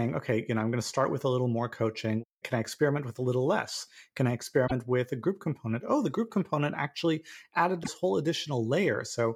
okay, you know, I'm going to start with a little more coaching. Can I experiment with a little less? Can I experiment with a group component? Oh, the group component actually added this whole additional layer. So